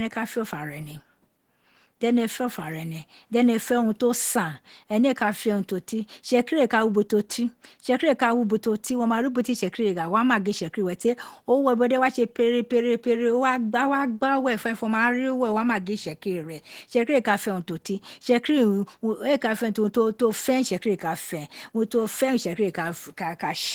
ka fiofọ ara ẹnę. dẹnẹ fiọfọa ara ẹnẹ di ẹnẹ fẹ urun ti o san, ẹnẹ éé ka fé urun ti o tin. Itsekiri éé ka wi ubo ti o tin, itsekiri éé ka wi ubo ti o tin, wo ma ri ubo ti itsekiri gha, wó wá ma gin itsekiri rẹn teri uwẹrẹ we wa tse perepere o wa a wa gba wẹrẹ fẹnẹfẹnẹ wó má ri uwẹrẹ wó wá ma gin itsẹkiri rẹn, itsekiri éé ka fẹ urun ti o tin itsekiri urun ti o fẹn itsekiri ka fẹ urun ti o fẹn itsekiri ka tse,